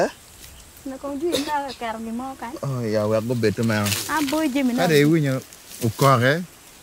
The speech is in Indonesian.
na ju kar ni mo kan oh ya we go be ma a bo je mi na ade wi nyo u ko re